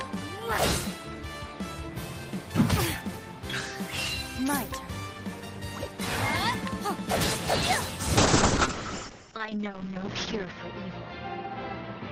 I know no cure